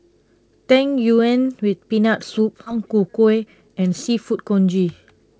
Tang Yuen with Peanut Soup Ang Ku Kueh and Seafood Congee